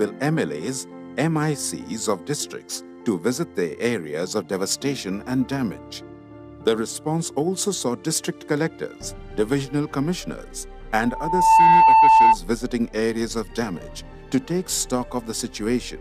MLAs, MICs of districts to visit their areas of devastation and damage. The response also saw district collectors, divisional commissioners, and other senior officials visiting areas of damage to take stock of the situation.